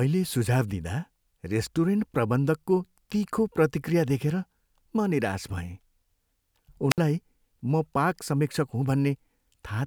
मैले सुझाउ दिँदा रेस्टुरेन्ट प्रबन्धकको तिखो प्रतिक्रिया देखेर म निराश भएँ। उनलाई म पाक समीक्षक हुँ भन्ने थाहा